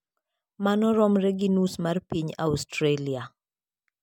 Mano romre gi nus mar piny Australia.